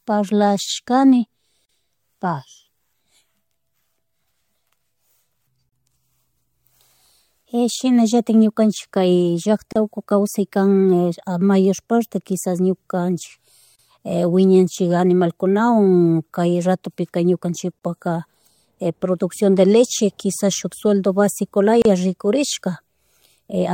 pasrlashkani pagui. Y shinallatatik ñukanchik kay uku kawsaykan a mayor parte quisas ñukanchik wiñanchik animalkunawan, kay ratupika ñukanchikpaka producciòn de leche, quisa suk sueldo basicolaya rikurishka